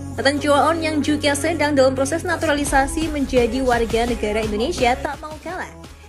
Teten yang juga sedang dalam proses naturalisasi menjadi warga negara Indonesia tak mau kalah.